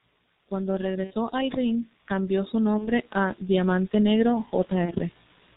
Cuando regresó al ring cambió su nombre a Diamante Negro, Jr.